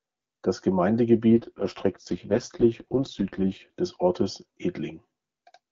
Das Gemeindegebiet erstreckt sich westlich und südlich des Ortes Edling.